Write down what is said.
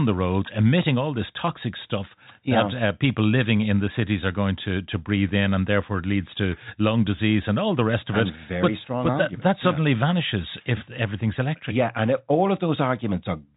the roads, emitting all this toxic stuff that yeah. uh, people living in the cities are going to to breathe in, and therefore it leads to lung disease and all the rest of and it. Very but, strong but that, that, suddenly yeah. vanishes if everything's electric. Yeah, and if all of those arguments are